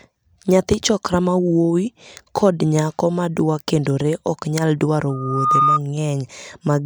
Nyathi 'chokra' ma wuowi kod nyako ma dwa kendore ok nyal dwaro wuodhe mang'eny mag